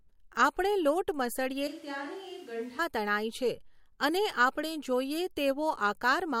આપણે લોટ મસળીએ ત્યારે એ ગંઠા તણાય છે અને આપણે જોઈએ તેવો આકારમાં